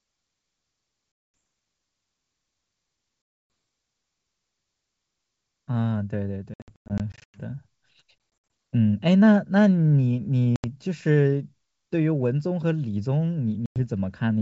啊，对对对，嗯，是的，嗯，哎，那那你你就是对于文综和理综，你你怎么看？你